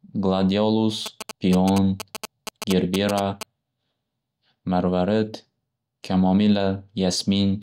gladiolus, bion, gerbera, marvarid, kamomila, yasmin,